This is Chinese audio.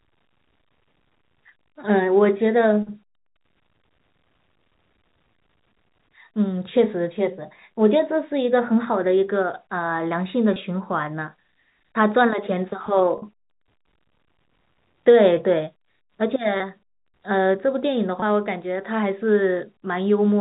嗯，呃我觉得，嗯，确实确实，我觉得这是一个很好的一个呃良性的循环呢、他赚了钱之后，对对，而且，呃，这部电影的话，我感觉它还是蛮幽默